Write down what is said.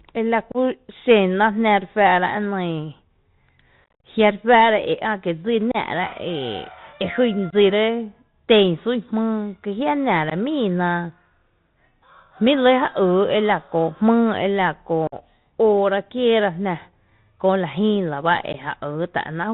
Ela kú xena jná re juⱥⱥ’ e nɇɇ, jia re juⱥⱥ’ ra e ä’ kie’ dsí náa’ ra e jyn dsire tén sún jmýy kí jia’ nⱥra míí ná jmí’ re lɇ ja ýý ela kö jmýý ela köö óora kiéera jná köö la jïï lɇ bá ja ýý ta e náá’